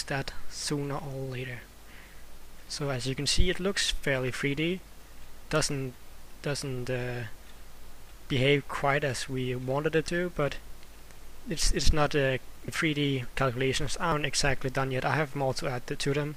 that sooner or later so as you can see it looks fairly 3D doesn't doesn't uh, behave quite as we wanted it to but it's it's not uh, 3D calculations aren't exactly done yet I have more to add to them